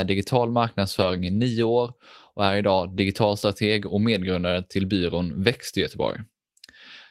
digital marknadsföring i nio år och är idag digital strateg och medgrundare till byrån Växt i Göteborg.